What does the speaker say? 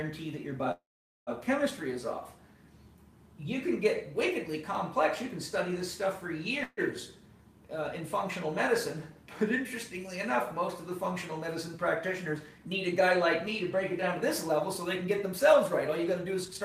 guarantee that your biochemistry is off. You can get wickedly complex. You can study this stuff for years uh, in functional medicine. But interestingly enough, most of the functional medicine practitioners need a guy like me to break it down to this level so they can get themselves right. All you got to do is